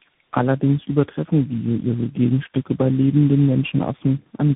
Allerdings übertreffen diese ihre Gegenstücke bei lebenden Menschenaffen an